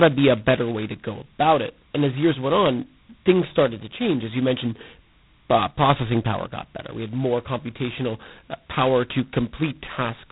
to be a better way to go about it. And as years went on, things started to change. As you mentioned, uh, processing power got better. We had more computational uh, power to complete tasks.